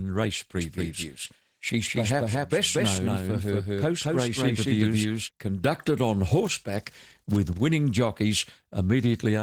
race previews. She's perhaps best known for her post race interviews conducted on horseback with winning jockeys immediately